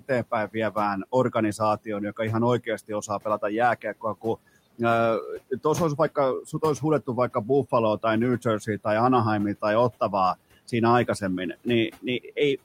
eteenpäin vievään organisaatioon, joka ihan oikeasti osaa pelata jääkiekkoa, kun tuossa olisi vaikka, sut olisi huudettu vaikka Buffalo tai New Jersey tai anaheimi tai Ottavaa siinä aikaisemmin, niin, niin ei,